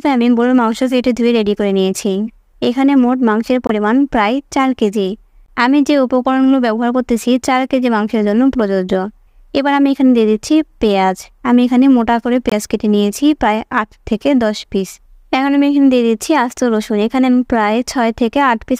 আমি গরুর মাংস যেটা ধুয়ে রেডি করে নিয়েছি এখানে মোট মাংসের পরিমাণ প্রায় চার কেজি আমি যে উপকরণগুলো ব্যবহার করতেছি চার কেজি মাংসের জন্য প্রযোজ্য এবার আমি এখানে দিয়ে দিচ্ছি পেঁয়াজ আমি এখানে মোটা করে পেঁয়াজ কেটে নিয়েছি প্রায় আট থেকে দশ পিস এখন আমি এখানে দিয়ে দিচ্ছি আস্ত রসুন এখানে আমি প্রায় ছয় থেকে আট পিস